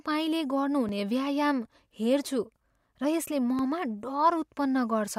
तपाईँले गर्नुहुने व्यायाम हेर्छु र यसले ममा डर उत्पन्न गर्छ।